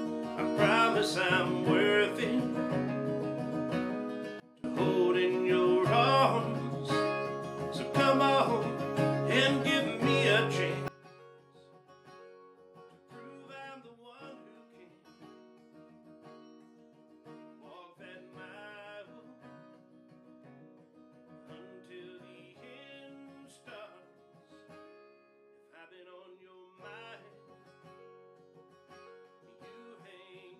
a chance to prove I'm the one who can walk that mile until the end starts. If I've been on your mind. You hang